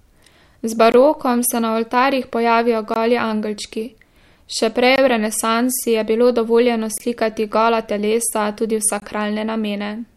Z barokom se na oltarjih pojavijo goli angelčki, še prej v renesansi je bilo dovoljeno slikati gola telesa tudi v sakralne namene.